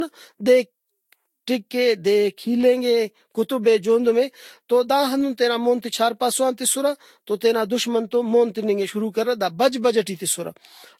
نہ دے ٹک اے دے کیہلینگے کتبے جوندمے تو دا ہندن تینا مون تے چھار پاسو آن تسرہ تو تینا دشمن تو مون تننگے شروع کریرہ دا بج بج ٹی تسرہ ۔تو